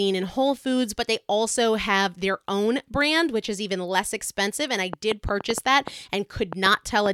seen in Whole Foods, but they also have their own brand, which is even less expensive. And I did purchase that and could not tell a